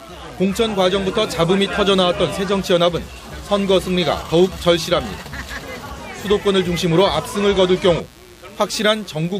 공천 과정부터 잡음이 터져나왔던 새정치연합은 선거 승리가 더욱 절실합니다. 수도권을 중심으로 압승을 거둘 경우 확실한 전국